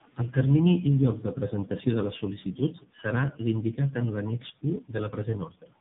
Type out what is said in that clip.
El termini i lloc de presentació de les sol·licituds serà l'indicat en l'annex u de la present orde.